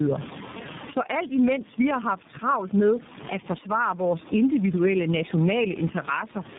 Så alt imens vi har haft travlt med at forsvare vores individuelle nationale interesser